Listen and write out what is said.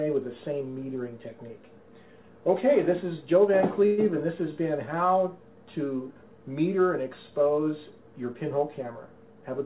with the same metering technique. Okay, this is Joe Van Cleave, and this has been how to meter and expose your pinhole camera. Have a